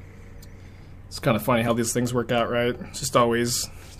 It's kind of funny how these things work out, right? It's just always